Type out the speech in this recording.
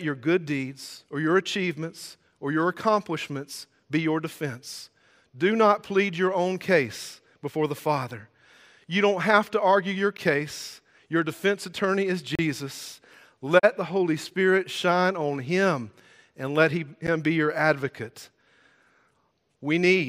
your good deeds or your achievements or your accomplishments be your defense. Do not plead your own case before the Father. You don't have to argue your case. Your defense attorney is Jesus. Let the Holy Spirit shine on him and let he, him be your advocate. We need